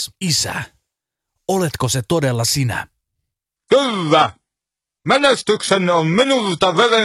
Isä, oletko se todella sinä? Kyllä. Menestyksen on minulta veren